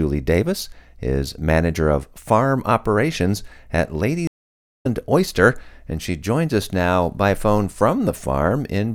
Julie Davis is manager of farm operations at Lady's Island Oyster, and she joins us now by phone from the farm in